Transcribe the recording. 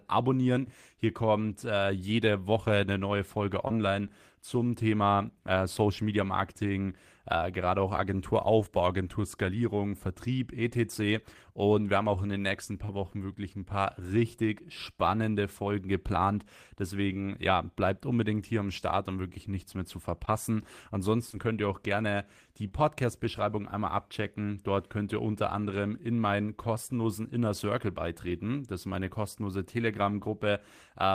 abonnieren. Hier kommt äh, jede Woche eine neue Folge online zum Thema äh, Social Media Marketing, äh, gerade auch Agenturaufbau, Agenturskalierung, Vertrieb, etc. Und wir haben auch in den nächsten paar Wochen wirklich ein paar richtig spannende Folgen geplant. Deswegen, ja, bleibt unbedingt hier am Start Start, um wirklich nichts mehr zu verpassen. Ansonsten könnt ihr auch gerne die Podcast-Beschreibung einmal abchecken. Dort könnt ihr unter anderem in meinen kostenlosen Inner Circle beitreten. Das ist meine kostenlose Telegram-Gruppe, ähm,